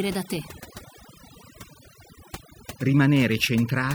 da te. Rimanere centrati